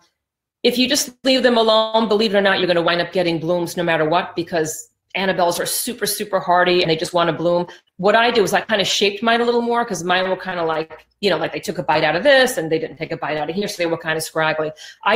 if you just leave them alone, believe it or not, you're going to wind up getting blooms no matter what because Annabelles are super, super hardy and they just want to bloom. What I do is I kind of shaped mine a little more because mine were kind of like, you know, like they took a bite out of this and they didn't take a bite out of here. So they were kind of scraggly. I